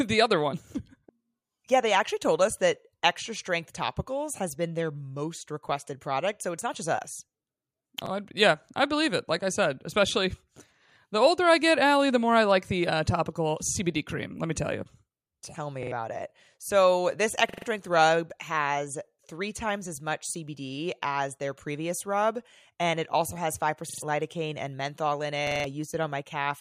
the other one. yeah, they actually told us that extra strength topicals has been their most requested product. So it's not just us. Oh, I'd, yeah, I believe it. Like I said, especially the older I get, Ali, the more I like the uh, topical CBD cream. Let me tell you. Tell me about it. So, this extra strength rub has three times as much CBD as their previous rub. And it also has 5% lidocaine and menthol in it. I used it on my calf